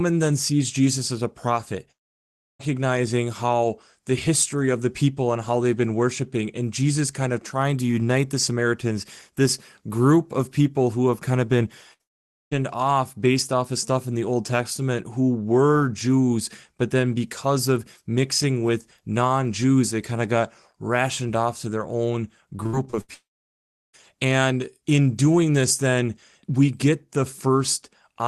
then sees Jesus as a prophet recognizing how the history of the people and how they've been worshiping and Jesus kind of trying to unite the Samaritans, this group of people who have kind of been off based off of stuff in the Old Testament who were Jews, but then because of mixing with non-Jews, they kind of got rationed off to their own group of And in doing this, then we get the first I